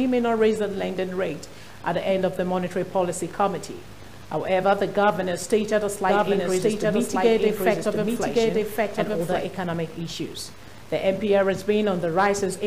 may not raise the lending rate at the end of the Monetary Policy Committee. However, the governor stated a slight increase is to mitigate the effect of inflation and other economic issues. The MPR has been on the rise since